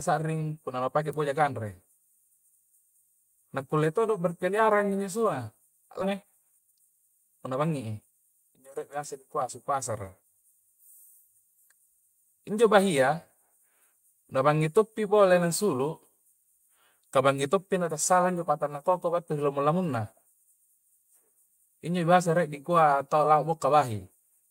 sa'ring punna mapakai boja kanre na kulle todo injo berkialarang assu, a mange-mange punna banging i, injo biasa rie dikua asu pasara injo bahi ya, na banging to' pi pole nangsulu kah banging to'pa na tassala injo patang na toko battu ri lamung-lamung na. injo biasa rie dikua tau bo'ka bahi.